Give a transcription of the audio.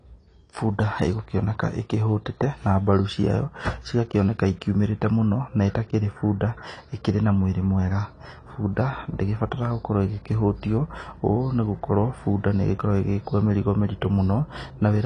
Bunda, ĩgũkĩoneka ĩkĩhũtĩte na mbaru ciayo cigakĩoneka ikiumĩrĩte mũno, na ĩtakĩrĩ bunda ikĩrĩ na mwĩrĩ mwega. Bunda ndĩgĩbataraga gũkorwo ĩkĩhũtio ũũ nĩ gũkorwo bunda nĩ igĩkorwa ĩgĩgĩkua mĩrigo mĩritu mũno na wĩra